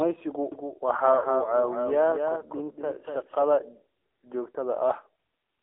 Kalluumaysigu waxa uu caawiyaa kordhinta shaqada joogtada ah.